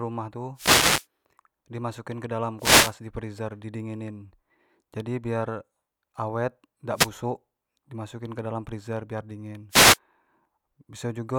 rumah tu di masuk in kedala kulkas freezer di dingin in, jadi biar awet dak busuk di masuk in ke dalam freezer biar dingin, biso jugo